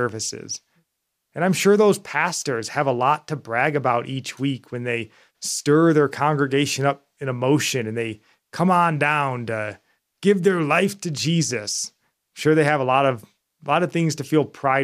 services. And I'm sure those pastors have a lot to brag about each week when they stir their congregation up in emotion and they come on down to give their life to Jesus. I'm sure they have a lot of a lot of things to feel prideful